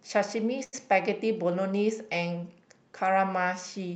Sashimi Spaghetti Bolognese and Kamameshi